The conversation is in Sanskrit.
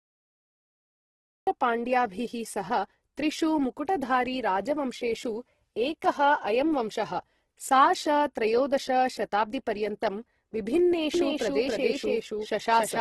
तमिळकम् पाण्ड्याभिः सह, त्रिषु मुकुटधारिराजवंशेषु एकः अयं वंशः, सा.श.त्रयोदश शताब्दिपर्यन्तं विभिन्नेषु प्रदेशेषु शशास।